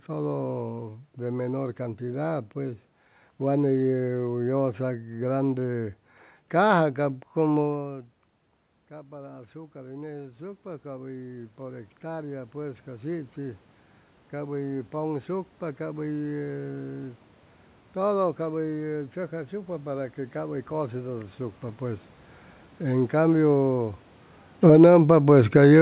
todo de menor cantidad pues wa ney yʉsag grande caaja cap como cap para azucar hʉy negʉysucpa cap por hectarea pues ca sichi cap ʉy pʉ+sucpa cap hʉy todo cap hʉy tzʉcjayshucpa para que cap hʉy cosechachʉcsucpa pues en canbiu ʉ nompa pues ca